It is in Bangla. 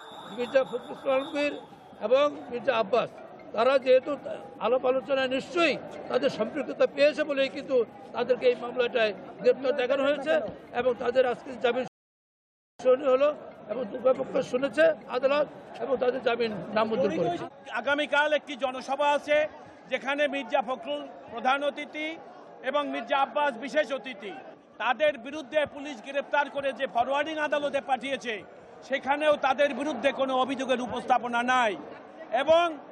মির্জা ফখরুল আলমগীর এবং মির্জা আব্বাস তারা যেহেতু আলাপ আলোচনায় নিশ্চয়ই তাদের সম্পৃক্ততা পেয়েছে বলেই কিন্তু তাদেরকে এই মামলাটায় গ্রেপ্তার দেখানো হয়েছে এবং তাদের আজকে জামিন শুনানি হলো এবং দুর্গাপক্ষ শুনেছে আদালত এবং তাদের জামিন নামঞ্জুর করেছে আগামীকাল একটি জনসভা আছে যেখানে মির্জা ফখরুল প্রধান অতিথি এবং মির্জা আব্বাস বিশেষ অতিথি তাদের বিরুদ্ধে পুলিশ গ্রেপ্তার করে যে ফরওয়ার্ডিং আদালতে পাঠিয়েছে সেখানেও তাদের বিরুদ্ধে কোনো অভিযোগের উপস্থাপনা নাই এবং